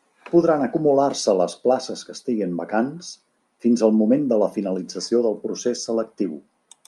Podran acumular-se les places que estiguen vacants fins al moment de la finalització del procés selectiu.